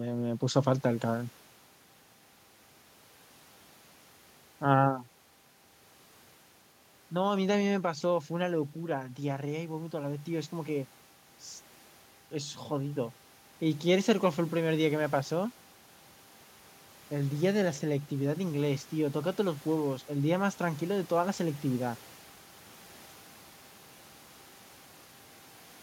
que me puso falta el cabrón. Ah, no, a mí también me pasó, fue una locura, diarrea y vómito a la vez, tío, es como que es es jodido. ¿Y quieres saber cuál fue el primer día que me pasó? El día de la selectividad de inglés, tío, tócate los huevos, el día más tranquilo de toda la selectividad.